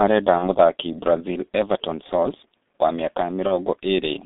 nomarenda mũthaki brazil Everton Soares wa mĩaka mĩrongo ĩĩrĩ